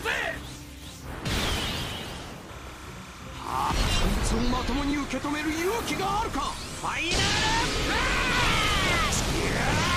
ぜはあこいつをまともに受け止める勇気があるかファイヤ